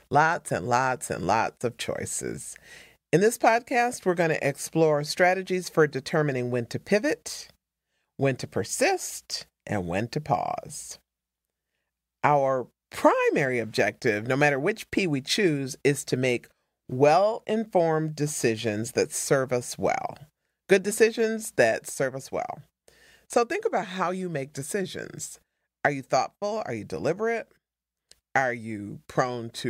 lots and lots and lots of choices. In this podcast, we're going to explore strategies for determining when to pivot, when to persist, and when to pause. Our primary objective, no matter which P we choose, is to make well informed decisions that serve us well. Good decisions that serve us well. So think about how you make decisions. Are you thoughtful? Are you deliberate? Are you prone to